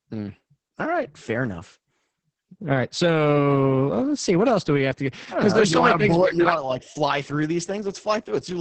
Mm. All right, fair enough. All right, so well, let's see what else do we have to get because there's so many things. Bl- you want to like fly through these things? Let's fly through. Let's do